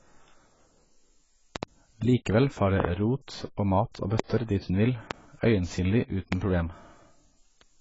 Likevel farer rot og mat og bøtter dit hun vil, øyensynlig uten problem.